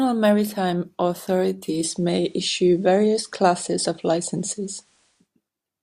maritime authorities may issue various classes of licenses.